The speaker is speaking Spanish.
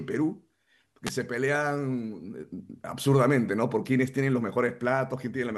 Perú, que se pelean eh, absurdamente, ¿no? Por quiénes tienen los mejores platos, quién tiene la